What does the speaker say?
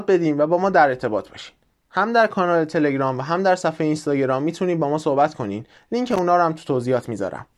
بدین و با ما در ارتباط باشین هم در کانال تلگرام و هم در صفحه اینستاگرام میتونید با ما صحبت کنین لینک اونا رو هم تو توضیحات میذارم